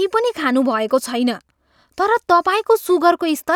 पनि खानु भएको छैन तर तपाईँको सुगरको स्तर